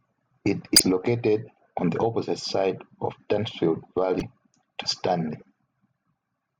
It located on the opposite side of the Tanfield valley to Stanley.